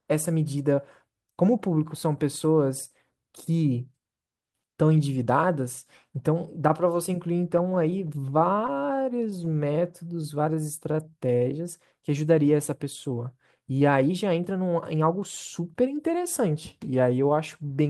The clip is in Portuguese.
essa medida Como o público são pessoas que estão endividadas, então dá para você incluir então aí vários métodos, várias estratégias que ajudaria essa pessoa. E aí já entra num- em algo super interessante. E aí eu acho bem